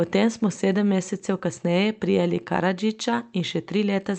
potem smo sedem mesecev kasneje prijeli Karadžića in še tri leta